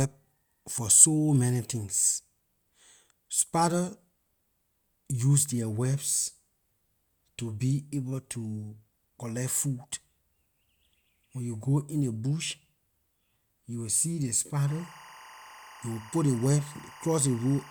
for so many things. Spider use their webs to be able to collect food. Wen you go in ley bush you will see ley spider it will put ley webs across ley road